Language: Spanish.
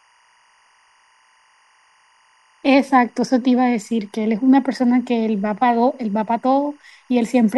Exacto, eso te iba a decir, que él es una persona que él va para él va pa' todo y él siempre